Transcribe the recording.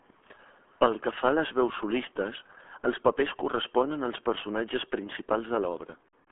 Pel que fa a les veus solistes, els papers corresponen als personatges principals de l'obra.